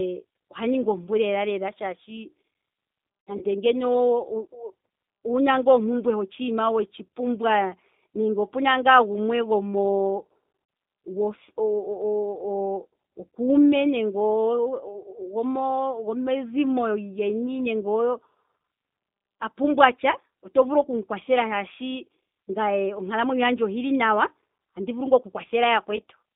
oha ninga ompu lela shaashi, nande ngeno owuna ngaa ompumbwe hotshiima wetshi pumbwa nenge opena gumwe gomo okuume nenge ogo mezimo lyeni a pumbwa tsha, ote vulu okumukwathela shaashi ngano onkalamwenyo handje ohili nawa andi vulu ngaa oku kwathela yakwetu.